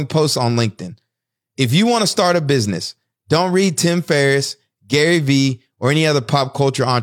post on LinkedIn. If you want to start a business, don't read Tim Ferriss, Gary Vee, or any other pop culture